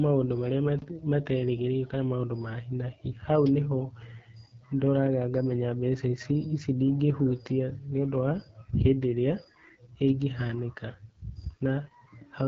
maũndũ marĩa materĩgĩrĩirwo kana maũndũ ma hinahi hau nĩho ndoraga ngamenya mbeca ici, ici ndingĩhutia nĩ ũndũ wa hĩndĩ ĩrĩa ĩngĩhanĩka na hau